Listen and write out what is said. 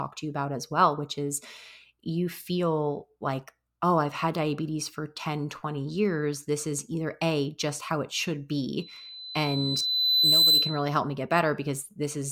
talk to you about as well, which is you feel like, oh, I've had diabetes for 10, 20 years. This is either A, just how it should be. And nobody can really help me get better because this is